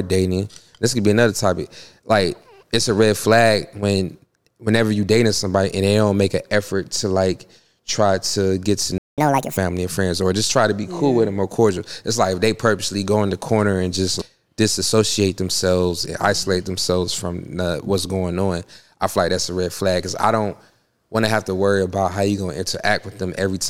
dating. This could be another topic. Like it's a red flag when whenever you dating somebody and they don't make an effort to like try to get to know like your family and friends or just try to be cool yeah. with them or cordial. It's like they purposely go in the corner and just disassociate themselves and isolate themselves from the, what's going on. I feel like that's a red flag because I don't want to have to worry about how you're going to interact with them every